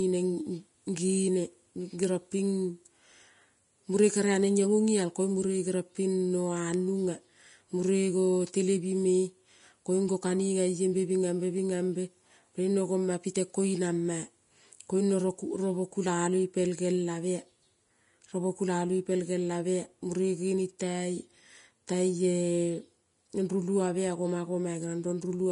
nemen gene geronpin mane kere anen iono lal koun mure noanuna mure go televi me-e koin mure go kunina ye be binamb, binambe koin nogoma piten koinama koin no robo kulaloi pei gelabea, robo kuiaioi pei geiabe mure genin tai ruiuobe goma goma gerion rong ruiuobe